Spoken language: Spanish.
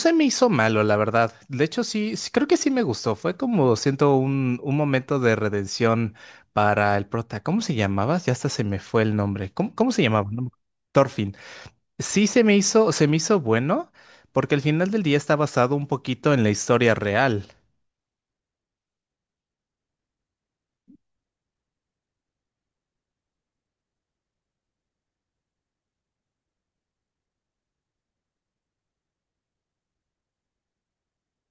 se me hizo malo, la verdad. De hecho, sí, sí, creo que sí me gustó. Fue como, siento, un, un momento de redención para el prota. ¿Cómo se llamaba? Ya hasta se me fue el nombre. ¿Cómo, cómo se llamaba? No me acuerdo. Thorfinn. Sí se me hizo, se me hizo bueno, porque al final del día está basado un poquito en la historia real.